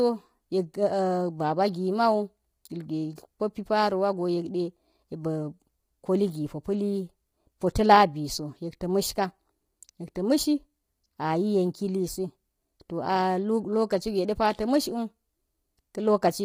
so yek biba gi man ilgwe popipam wa go yek de kwali gi popa̱li po ta̱ labi so yet ta mash ka̱, yet ta mashi ayi yenkilisi to a lokaci gwe depa ta mash wu ka̱ lokacisikan